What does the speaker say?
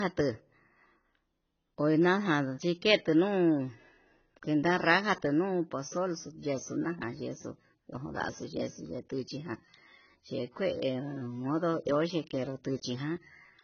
tuu kuena ján chi keti nuu kuenta raja tenuu pozol yexunaja yexuu yaxuu yexu ndetuchí ján ye'e kué ndamodo iho yikenró otuchí ján.